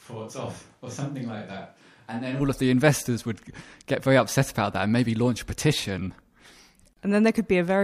reports off or something like that. And then all of the investors would get very upset about that and maybe launch a petition. And then there could be a very